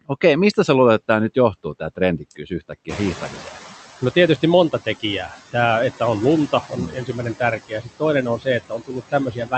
Okei, mistä sä luulet, että tämä nyt johtuu, tämä trendikkyys yhtäkkiä hiihtämiseen? No tietysti monta tekijää. Tämä, että on lunta, on mm. ensimmäinen tärkeä. Sitten toinen on se, että on tullut tämmöisiä välineitä,